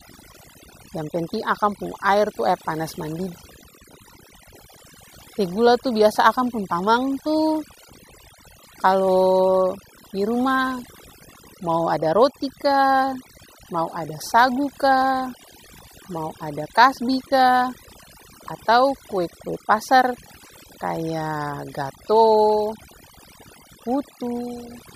yang penting akang pung aer tuh aer panas mandidi. Teh gula tuh biasa akang pung tamang tuh kalu diruma mau ada roti ka, mau ada sagu ka, mau ada kasbi ka, atau kue-kue pasar kaya gato, putu.